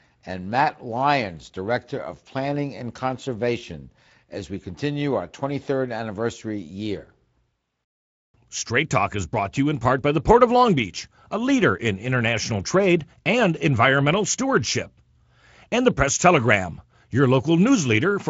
and Matt Lyons, Director of Planning and Conservation, as we continue our 23rd anniversary year. Straight Talk is brought to you in part by the Port of Long Beach, a leader in international trade and environmental stewardship, and the Press Telegram, your local news leader for